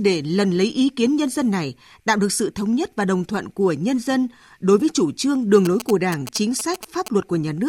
để lần lấy ý kiến nhân dân này tạo được sự thống nhất và đồng thuận của nhân dân đối với chủ trương đường lối của Đảng, chính sách, pháp luật của nhà nước